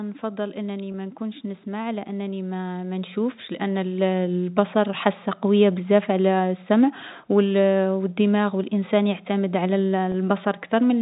نفضّل أنني ما نكونش نسمع على أنني ما ما نشوفش، لأن الـ البصر حاسة قويّة بزاف على السمع والـ و الدماغ و الإنسان يعتمد على الـ البصر كثر من